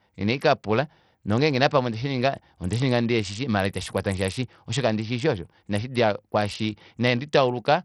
inandi kapula nongenge napamwe ondeshininga ondeshininga ndiheshishi maala itashikwatange shaashi osho kandishishi osho inashidja kwaashi ina nditauluka